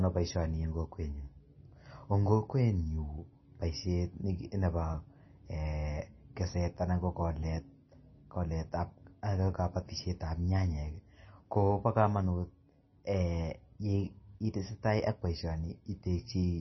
ano boisioni en kokwet nyuun, en kokwet nyuun boisiet nebo keseet anan ko koleet ak kabatisyeet ama nyanyek ii ko bo kamanut ye ii tesetai ak boisioni itechei